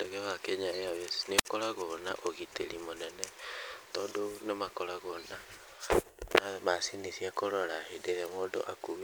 ndege wa Kenya Airways nĩ ũkoragwo na ũgitĩri mũnene tondũ nĩ makoragwo na macini cia kũrora hĩndĩ ĩrĩa mũndũ akuĩte